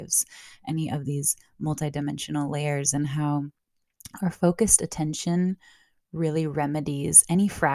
any of these multidimensional layers, and how our focused attention really remedies any